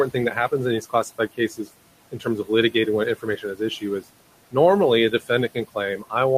thing that happens in these classified cases in terms of litigating when information is issue is normally a defendant can claim, I